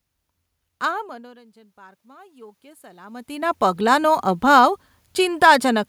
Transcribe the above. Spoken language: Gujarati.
આ મનોરંજન પાર્કમાં યોગ્ય સલામતીના પગલાંનો અભાવ ચિંતાજનક